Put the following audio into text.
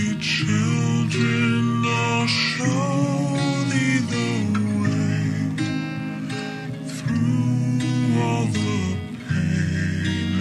children, our shore.